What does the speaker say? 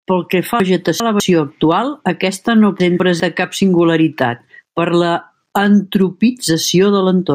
Pel que fa a la vegetació actual, aquesta no presenta cap singularitat, per l'antropització de